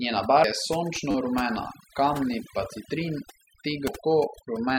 Njena barva sončno rumena, kamni pa citrin, tigrovo oko, rumeni